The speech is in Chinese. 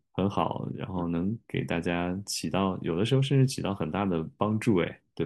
很好，然后能给大家起到有的时候甚至起到很大的帮助，哎，对